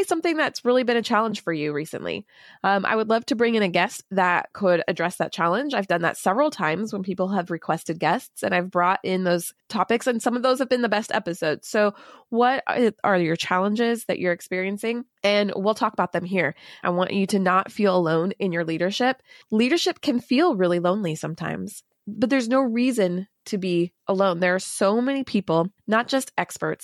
something that's really been a challenge for you recently. Um, I would love to bring in a guest that could address that challenge. I've done that several times when people have requested guests, and I've brought in those topics, and some of those have been the best episodes. So, what are your challenges that you're experiencing? and we'll talk about them here. I want you to not feel alone in your leadership. Leadership can feel really lonely sometimes, but there's no reason to be alone. There are so many people, not just experts,